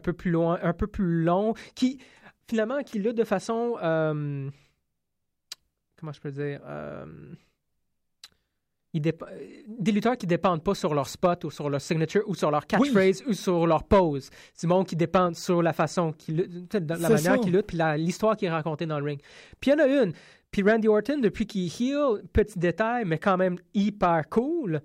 peu plus loin, un peu plus long, qui finalement qui lutte de façon euh, comment je peux dire euh, euh, des lutteurs qui dépendent pas sur leur spot ou sur leur signature ou sur leur catchphrase ou sur leur pose. C'est monde qui dépendent sur la façon qui la manière qu'ils luttent, puis l'histoire qui est racontée dans le ring. Puis il y en a une. Puis Randy Orton, depuis qu'il heal, petit détail, mais quand même hyper cool,